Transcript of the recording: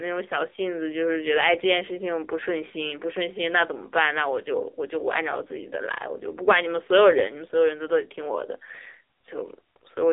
那种小性子，就是觉得哎这件事情不顺心，不顺心那怎么办？那我就我就我按照自己的来，我就不管你们所有人，你们所有人都得听我的，就所以我